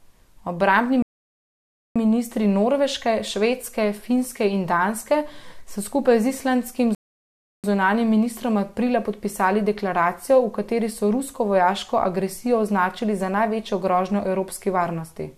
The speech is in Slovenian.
Obrambni ministri Norveške, Švedske, Finske in Danske so skupaj z islandskim zunanjim ministrom aprila podpisali deklaracijo, v kateri so rusko vojaško agresijo označili za največjo grožnjo evropski varnosti.